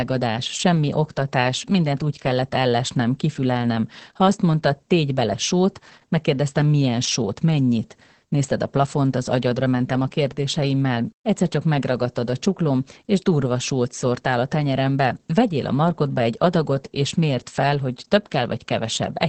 megadás, semmi oktatás, mindent úgy kellett ellesnem, kifülelnem. Ha azt mondta, tégy bele sót, megkérdeztem, milyen sót, mennyit. Nézted a plafont, az agyadra mentem a kérdéseimmel. Egyszer csak megragadtad a csuklom, és durva sót szórtál a tenyerembe. Vegyél a markodba egy adagot, és mért fel, hogy több kell vagy kevesebb.